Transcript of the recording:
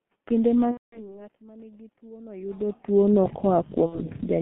Kinde mang'eny, ng'at ma nigi tuwono yudo tuwono koa kuom